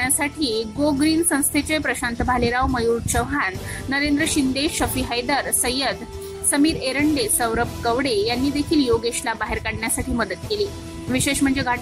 करण्यासाठी go green संस्थेचे प्रशांत भालेराव मयूर चव्हाण नरेंद्र शिंदे शफी हैदर सय्यद समीर एरंडे सौरभ कवडे यांनी देखील योगेशला बाहेर काढण्यासाठी मदत केली विशेष म्हणजे घाटात